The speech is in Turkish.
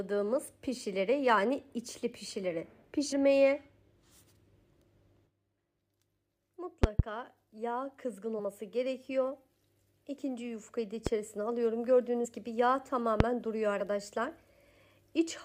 pişilere yani içli pişilere pişirmeye. Mutlaka yağ kızgın olması gerekiyor. İkinci yufkayı da içerisine alıyorum. Gördüğünüz gibi yağ tamamen duruyor arkadaşlar. İç